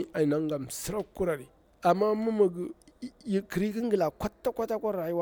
inang ngam msira kurari ama mi migi i'i kiri kingila kwatta kwata kwarayu